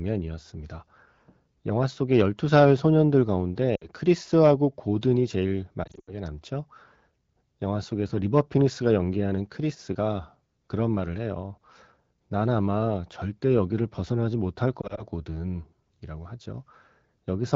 장면이었습니다. 영화 속의 12살 소년들 가운데 크리스하고 고든이 제일 마지막에 남죠. 영화 속에서 리버 피닉스가 연기하는 크리스가 그런 말을 해요. 난 아마 절대 여기를 벗어나지 못할 거야, 고든이라고 하죠. 여기서